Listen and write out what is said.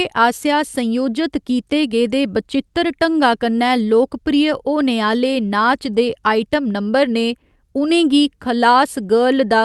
आसेआ संयोजत कीते गेदे बचित्तर ढंगा कन्नै लोकप्रिय होने आह्‌‌‌ले नाच दे आइटम नंबर ने उ'नें गी 'खलास गर्ल' दा